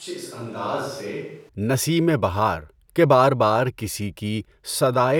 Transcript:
اس انداز سے نسیم بہار کہ بار بار کسی کی صدائے